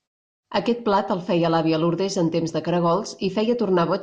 Aquest plat el feia l'àvia Lourdes en temps de caragols i feia tornar boig